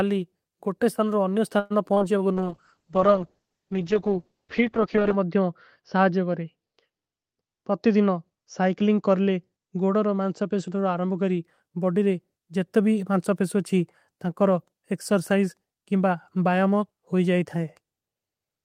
ଖାଲୀ କୋଟେ ସ୍ଥାନୋର ଅନ୍ଯ ସ୍ଥାନୋର ପହୁଂଚାଏ ଵଗନୁଵା ବରଂଗ ନିଜଵ କୋ। ଫିଲ୍ଟ ରଖିଵାରେ ମଧ୍ଯମ ସହାଜ ରହେ ପତ୍ଯ ଦିନ ସାଇକଲିଂଗ କରଲେ ଗୋଡା। ରୋ ମାଂସା ପେସୋଚୀ ରୋ ଆରାମବୋଗରୀ ବୋଡୀ ରେ ଜତ ଭୀ ମାଂସା ପେସୋଚୀ ଥା। କରୋ ଏକସର୍ସାଈଜ କିମବା ବାଯା ମାଁ ହୋଈ ଜାଏ ଥାଏ।